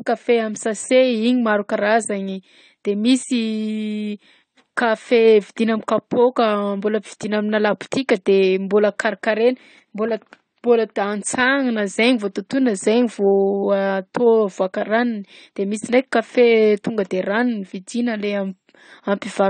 kafe am' sase iny maro karazagny, de misy kafe vidiana am'kapoaka mbôla ampividiana aminà labotika de mbôla karakaraina, mbôla mbôla t- antsagnina zaigny vao totoina zaigny vao atao avoaka ranony. De misy ndraiky kafe tonga de ranony vidiana le am- a mpivarotra